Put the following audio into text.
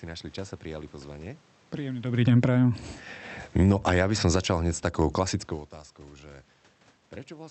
našli čas a prijali pozvanie. Príjemný dobrý deň, prajem. No a ja by som začal hneď s takou klasickou otázkou, že prečo vlastne